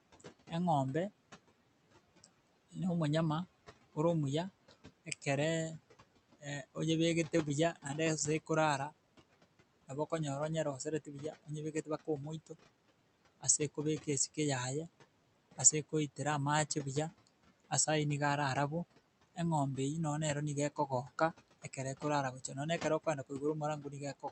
eng'ombe na omonyama ore omuya ekeree oyebekete buya naende ase ekorara nabo okonyora onyerosereti buya, onyebekete mpaka omoito, ase ekobeka esike yaye, ase ekoitera amache buya, ase aywo nigo ara arabu, eng'ombe eyi noo nero nigo ekogoka ekero ekorara goicha. Nonye na ekero okoenda koigora omorango nigo ekogoka.